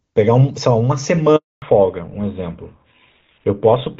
pegar, um, sei lá, uma semana folga, um exemplo. Eu posso